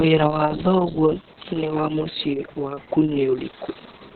Wira wa thoguo thiinĩ wa muciĩ wakũ niuriko?